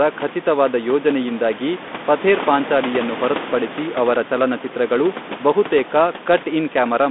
ಖಚಿತವಾದ ಯೋಜನೆಯಿಂದಾಗಿ, ಪಥೇರ್ ಪಾಂಚಾಲಿಯನ್ನು ಹೊರತುಪಡಿಸಿ ಅವರ ಚಲನಚಿತ್ರಗಳು ಬಹುತೇಕ ಕಟ್ ಇನ್ ಕ್ಯಾಮಾರಾ